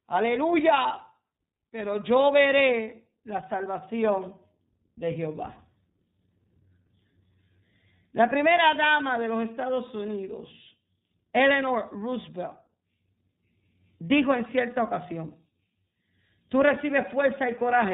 Aleluya. Pero yo veré la salvación de Jehová. La primera dama de los Estados Unidos, Eleanor Roosevelt, dijo en cierta ocasión, Tú recibes fuerza y coraje